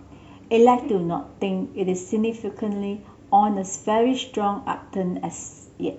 electronics do not think it is significantly on this very strong upturn as yet